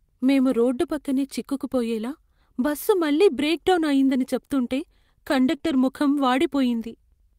మేము రోడ్డు పక్కనే చిక్కుకుపోయేలా, బస్సు మళ్ళీ బ్రేక్ డౌన్ అయిందని చెప్తుంటే కండక్టర్ ముఖం వాడిపోయింది.